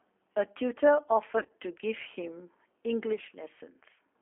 a tutor offered to give him English lessons